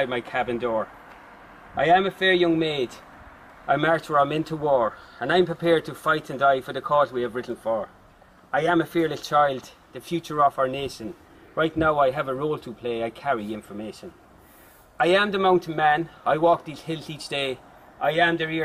my cabin door. I am a fair young maid. I march where I'm into war, and I'm prepared to fight and die for the cause we have written for. I am a fearless child, the future of our nation. Right now I have a role to play, I carry information. I am the mountain man, I walk these hills each day. I am their ears